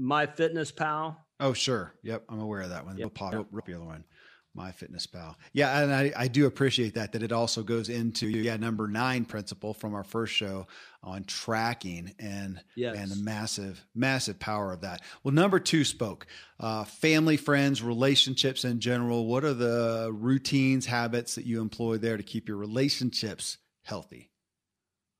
My Fitness Pal. Oh, sure. Yep, I'm aware of that one. Real, real popular one my fitness pal yeah and I, I do appreciate that that it also goes into yeah number nine principle from our first show on tracking and yes. and the massive massive power of that well number two spoke uh, family friends relationships in general what are the routines habits that you employ there to keep your relationships healthy